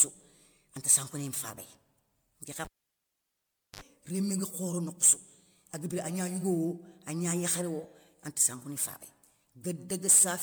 anta sankou ni yimé fabaye. Nké hakhile rémé nga khoro nokhoussou, aga biré agna yougo wo, agna yakharé wo, anti sankouni fabaye, gue daga saféri